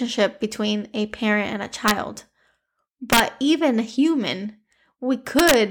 relationship between a parent and a child. But even a human, we could,